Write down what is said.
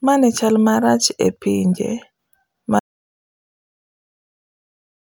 Ma nen chal marach e pinje ma